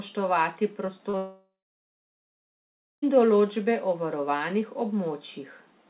spoštovati prostorske in določbe o varovanih območjih.